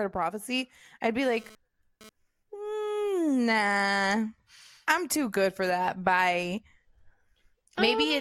a prophecy, I'd be like, mm, nah, I'm too good for that. Bye. Maybe um,